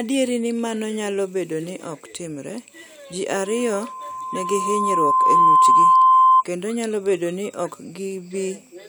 adier ni mano nyalo bedo ni ok timre. Ji ariyo nigi hinyruok e ng’utgi kendo nyalo bedo ni ok gibi